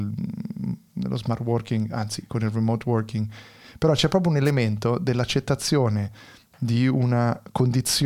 lo smart working, anzi con il remote working, però c'è proprio un elemento dell'accettazione di una condizione